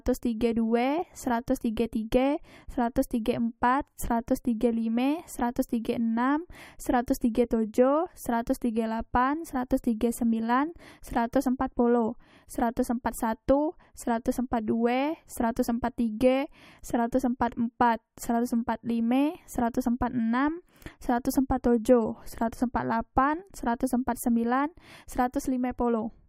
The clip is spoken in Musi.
tige due seratos tige tige seratos tige empat seratos tige lime seratos tige enam seratos tige tojo seratos tige lapan seratos tige sembilan seratos empat polo seratos empat satu seratos empat due seratos empat tige seratos empat empat seratos empat lime seratos empat enam seratos empat tojo seratos empat lapan seratos empat sembilan seratos lime polo